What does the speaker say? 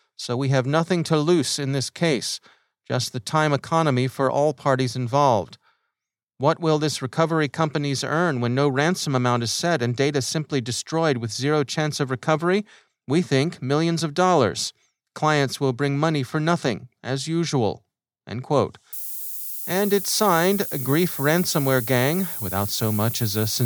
So we have nothing to loose in this case, just the time economy for all parties involved. What will this recovery companies earn when no ransom amount is set and data simply destroyed with zero chance of recovery? We think millions of dollars. Clients will bring money for nothing, as usual. And it's signed a Grief Ransomware Gang, without so much as a